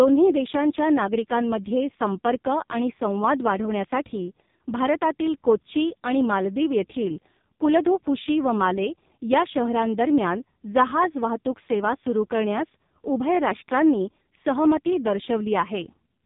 दोन्ही देशांच्या नागरीकांमध्ये संपर्क आणि संवाद वाढवण्यासाठी भारतातील कोच्ची आणि मालदीव येथील कुलधुफ़ुशी व माले या शहरांदरम्यान जहाज वाहतूक सेवा सुरु करण्यास उभय राष्ट्रांनी सहमती दर्शवली आहे.